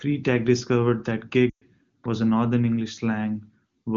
Freitag discovered that "gig" was a Northern English slang